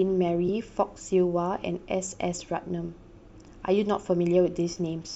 Marie Fock Siew Wah and S S Ratnam are you not familiar with these names